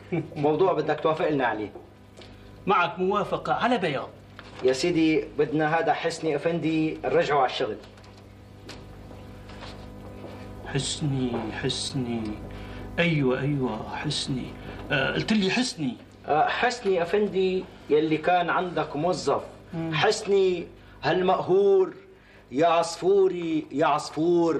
موضوع بدك توافق لنا عليه معك موافقه على بياض يا سيدي بدنا هذا حسني افندي نرجعه على الشغل حسني حسني ايوه ايوه حسني آه قلت لي حسني آه حسني افندي يلي كان عندك موظف حسني هالمقهور يا عصفوري يا عصفور